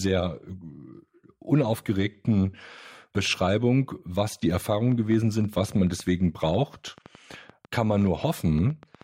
sehr äh, unaufgeregten Beschreibung, was die Erfahrungen gewesen sind, was man deswegen braucht, kann man nur hoffen,